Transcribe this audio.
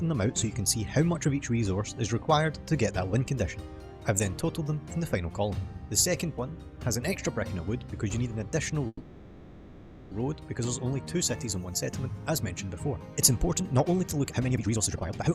them out so you can see how much of each resource is required to get that win condition. I've then totaled them in the final column. The second one has an extra brick and a wood because you need an additional road because there's only two cities and one settlement, as mentioned before. It's important not only to look at how many of each resource is required, but how